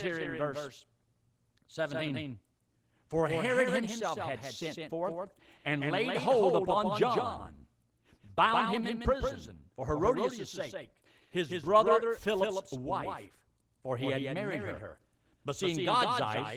says here in verse 17 For Herod himself had sent forth and laid hold upon John, bound him in prison for Herodias' sake his brother Philip's wife, for he had married her. But see, in God's eyes,